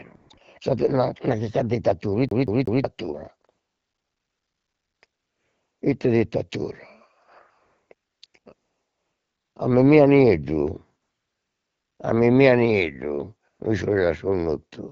sa di ma c'at c'at dittatura, ite dittatura ite dittatura, a Mimmia Nieddu a Mimmia Nieddu no isco si l'as connotu